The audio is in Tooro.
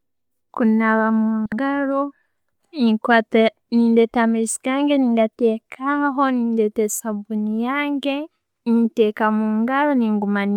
Kunaba mungaro, ne- nendetta amaizi gange nengatekaho, netta sabuuni yange, ntekamu mungaro nenguma